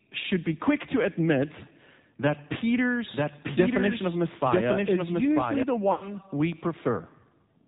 should be quick to admit that Peter's definition of Messiah is usually the one we prefer.